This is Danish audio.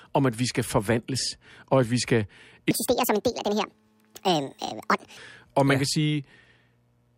om, at vi skal forvandles, og at vi skal eksistere som en del af denne her øh, øh, ånd. Og man ja. kan sige,